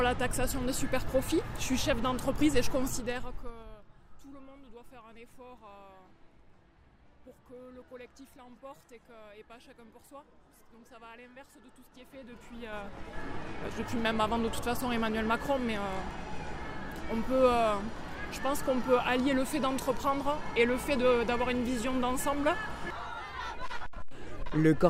la taxation des super profits. Je suis chef d'entreprise et je considère que tout le monde doit faire un effort euh, pour que le collectif l'emporte et, et pas chacun pour soi. Donc ça va à l'inverse de tout ce qui est fait depuis, euh, depuis même avant de toute façon Emmanuel Macron. Mais on peut je pense qu'on peut allier le fait d'entreprendre et le fait d'avoir une vision d'ensemble. Le